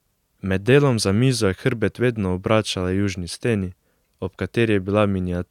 Med delom za mizo je hrbet vedno obračala južni steni, ob kateri je bila miniaturna